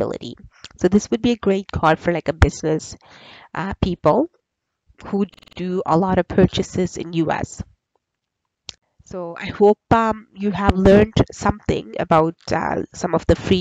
So this would be a great card for like a business uh, people who do a lot of purchases in US. So I hope um, you have learned something about uh, some of the free